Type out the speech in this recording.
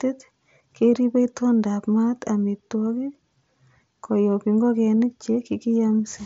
keribe itondaab maat amitwogik koyob ingogenik che kikiyamsii.